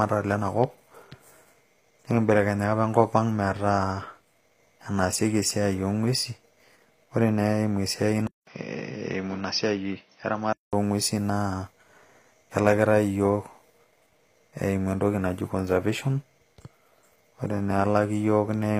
lena kop, nikimbelekenya enkop ang metaa enaasieki esiai oo ng`uesin. Ore naa eimu ina siai eramatata oo ng`uesin naa kelakitai iyiok eimu entoki naji conservation. Ore naa elaki iyiok neimu